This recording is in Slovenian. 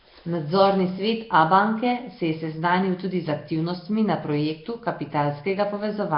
Nadzorni svet Abanke se je seznanil tudi z aktivnostmi na projektu kapitalskega povezovanja.